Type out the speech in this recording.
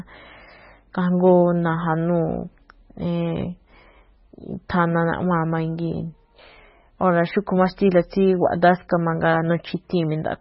kajngó najanúu̱, thana naꞌwa̱a̱n mangii̱n. Óra̱ xúꞌkhe̱n máꞌ xtíla̱ tsí guaꞌdáá ska mangaa, nu̱chi̱thii̱n mi̱ndaꞌkho